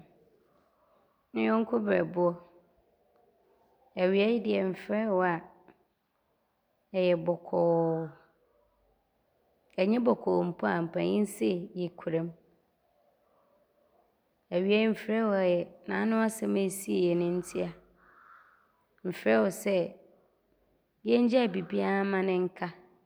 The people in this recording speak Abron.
nyɔnko brɛboɔ, awia yi mfrɛɛ wo a, ɔyɛ bɔkɔɔ. Ɔnyɛ bɔkɔɔ mpo a, mpanin se, “yɛkuram”. Awia yi mfrɛɛ wo a, ɔyɛ nnaano asɛm a ɔsiiɛ ne nti a. Mfrɛɛ wo sɛ yɛngyae bibiaa ma ne nka.